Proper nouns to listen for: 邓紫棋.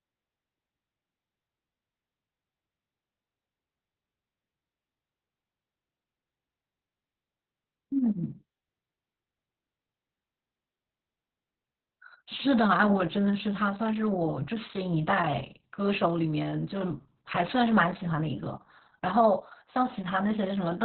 嗯，是的，哎，我真的是他算是我这新一代歌手里面就还算是蛮喜欢的一个。然后像其他那些什么邓